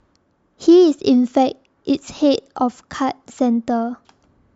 he is in fact its head of card centre